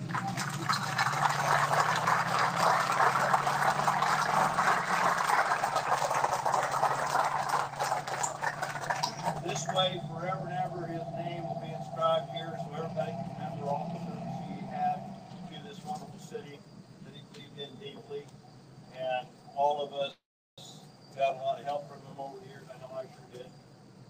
This way, forever and ever, his name will be inscribed here so everybody can remember all the service he had to this wonderful city that he believed in deeply. And all of us got a lot of help from him over the years. I know I sure did.